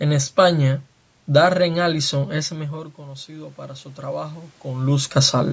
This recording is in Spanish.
En España, Darren Allison es mejor conocido para su trabajo con Luz Casal.